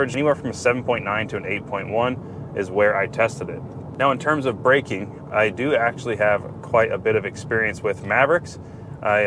anywhere from a 7.9 to an 8.1 is where I tested it. Now in terms of braking, I do actually have quite a bit of experience with Mavericks. I,